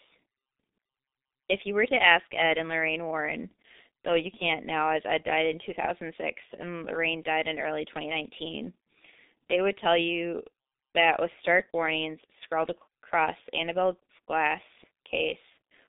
If you were to ask Ed and Lorraine Warren, though you can't now as Ed died in 2006 and Lorraine died in early 2019, they would tell you that with stark warnings scrawled across Annabelle's glass case